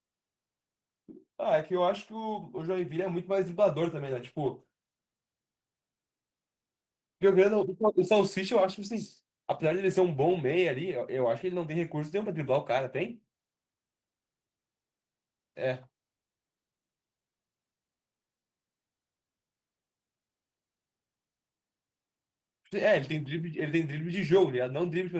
Ah, é que eu acho que o, o Joinville é muito mais driblador também, né? Tipo, porque o Grêmio- o o Salsicha, eu acho assim, apesar de ele ser um bom meia ali, eu, eu acho que ele não tem recurso nenhum pra driblar o cara, tem? É. É, ele tem drible, ele tem drible de jogo, tá ligado? Não drible, tipo